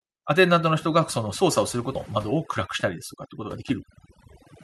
アテンダントの人がその操作をすることの窓を暗くしたりですとかってことができる